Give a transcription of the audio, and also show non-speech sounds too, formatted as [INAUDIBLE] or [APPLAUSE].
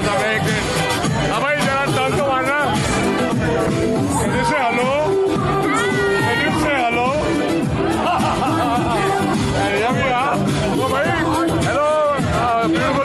are very great. are turn to Can you say hello? Can you say hello? [LAUGHS] Oh, hello, uh, beautiful